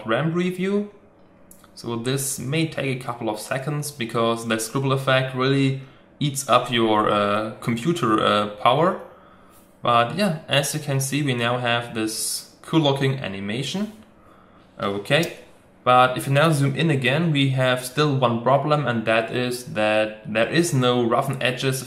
RAM preview. So this may take a couple of seconds because the scribble effect really eats up your uh, computer uh, power. But yeah, as you can see, we now have this cool looking animation. Okay, but if you now zoom in again, we have still one problem and that is that there is no roughen edges